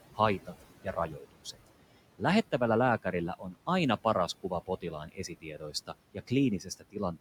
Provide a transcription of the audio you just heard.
haitat ja rajoitukset. Lähettävällä lääkärillä on aina paras kuva potilaan esitiedoista ja kliinisestä tilanteesta,